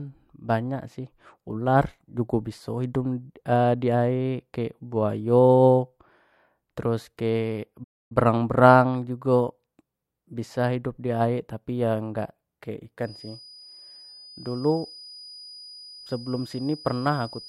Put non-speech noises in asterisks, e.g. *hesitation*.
banyak sih, ular jugo biso hidup *hesitation* di aek, kayak buayo, terus kek berang berang jugo tapi iya dak kek ikan sih, dulu sebelum sini tu pernah ku nyari